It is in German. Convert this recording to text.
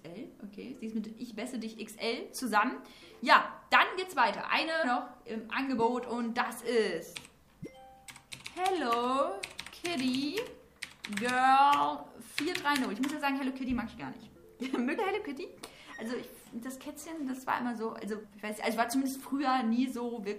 XL, okay. Sie ist mit Ich besse dich XL zusammen. Ja, dann geht's weiter. Eine wir noch im Angebot und das ist Hello Kitty Girl 430. Ich muss ja sagen, Hello Kitty mag ich gar nicht. Mögt ihr Hello Kitty? Also ich, das Kätzchen, das war immer so, also ich weiß, also war zumindest früher nie so